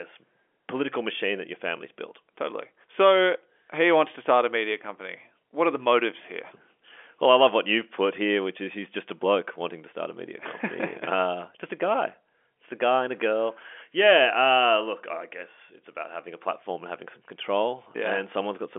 guess, political machine that your family's built. Totally. So he wants to start a media company. What are the motives here? Well, I love what you've put here, which is he's just a bloke wanting to start a media company. uh, just a guy. Just a guy and a girl. Yeah, uh, look, I guess it's about having a platform and having some control. Yeah. And someone's got some